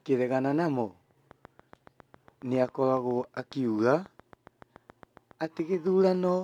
akĩregana namo, nĩ akoragwo akiuga atĩ gĩthurano